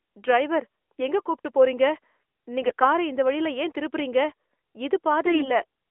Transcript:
Driver எங்க கூப்பிட்டு போறீங்க? நீங்க காரை இந்த வழியில் ஏன் திருப்புறீங்க இது பாதை இல்ல.